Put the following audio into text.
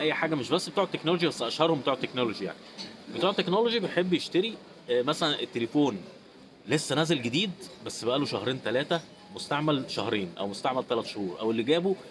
اي حاجه مش بس بتوع التكنولوجيا بس اشهرهم بتوع التكنولوجيا يعني بتوع التكنولوجيا بيحب يشتري آه، مثلا التليفون لسه نازل جديد بس بقاله شهرين ثلاثه مستعمل شهرين او مستعمل ثلاث شهور او اللي جابه